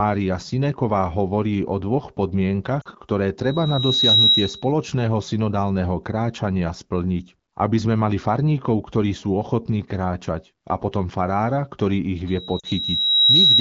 Mária Sineková hovorí o dvoch podmienkach, ktoré treba na dosiahnutie spoločného synodálneho kráčania splniť. Aby sme mali farníkov, ktorí sú ochotní kráčať, a potom farára, ktorý ich vie podchytiť. My v